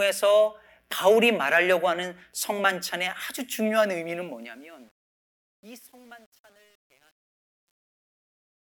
통해서 바울이 말하려고 하는 성만찬의 아주 중요한 의미는 뭐냐면 이 성만찬을 대하는 우리가 한